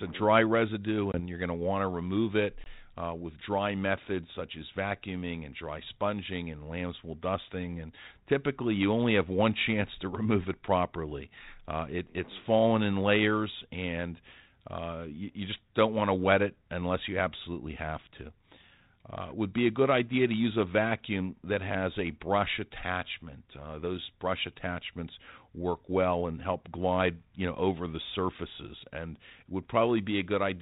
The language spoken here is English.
a dry residue, and you're going to want to remove it uh, with dry methods such as vacuuming and dry sponging and lamb's wool dusting. And typically, you only have one chance to remove it properly. Uh, it, it's fallen in layers, and uh, you, you, just don't want to wet it unless you absolutely have to. Uh, would be a good idea to use a vacuum that has a brush attachment. Uh, those brush attachments work well and help glide, you know, over the surfaces. And it would probably be a good idea